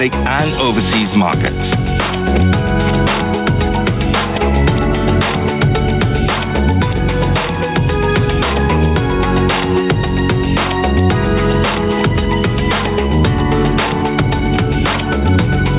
and overseas markets.